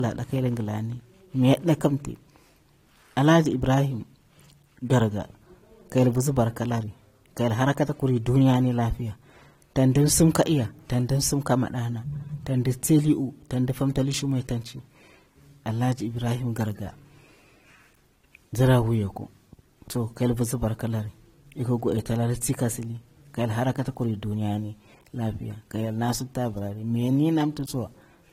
ngila ɗa ka Hyel ngilani, mayarɗa ƙi mti, Alhaji Ibrahim Garga ka Hyel vitsi barka lari, ka Hyel hara kata kuri duniya ni lafiya. Tan ndir sim ka iya, tandir sim ka maɗana, tan ndir tsaili uwu, tan ndir famtali shimuiyi nta ci. Alhaji Ibrahim Garga Zara wuyaku, to ka hyel visi barka lari ik gwaditi lari, tsi ka sili ka Hyel hara kata kuri duriyani lafiya ka hyel na sut ta barari mayarni na mti tsuwa